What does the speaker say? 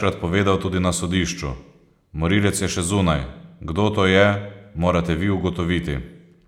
večkrat povedal tudi na sodišču: "Morilec je še zunaj, kdo to je, morate vi ugotoviti.